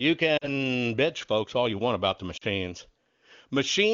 You can bitch, folks, all you want about the machines. Machines